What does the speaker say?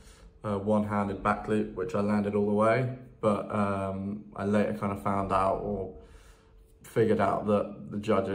a one-handed back loop, which I landed all the way. But um, I later kind of found out or figured out that the judges,